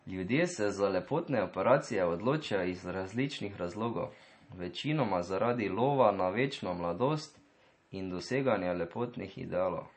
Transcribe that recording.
Ljudje se za lepotne operacije odločajo iz različnih razlogov, večinoma zaradi lova na večno mladost in doseganja lepotnih idealov.